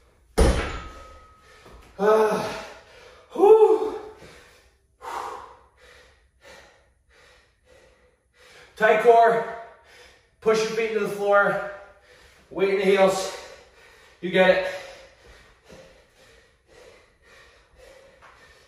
Uh, whew. Tight core, push your feet into the floor, weight in the heels, you get it.